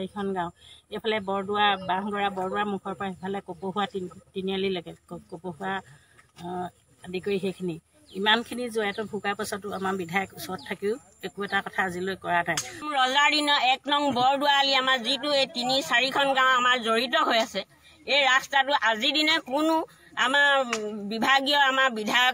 চাৰিখন গাঁও এইফালে বৰদোৱা বাঁহগৰা বৰদোৱা মুখৰ পৰা সেইফালে কপহুৱা তিনিআলিলৈকে কপহুৱা আদি কৰি সেইখিনি ইমানখিনি জয়াটো ভোগাৰ পাছতো আমাৰ বিধায়ক ওচৰত থাকিও একো এটা কথা আজিলৈ কৰা নাই ৰজাৰ দিনৰ এক নং বৰদোৱা আলি আমাৰ যিটো এই তিনি চাৰিখন গাঁও আমাৰ জড়িত হৈ আছে এই ৰাস্তাটো আজিৰ দিনে কোনো আমাৰ বিভাগীয় আমাৰ বিধায়কে